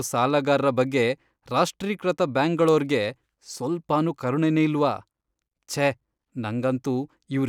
ಸಾಲಗಾರ್ರ ಬಗ್ಗೆ ರಾಷ್ಟ್ರೀಕೃತ ಬ್ಯಾಂಕ್ಗಳೋರ್ಗೆ ಸ್ವಲ್ಪನೂ ಕರುಣೆನೇ ಇಲ್ವಾ? ಛೇ ನಂಗಂತೂ ಇವ್ರ್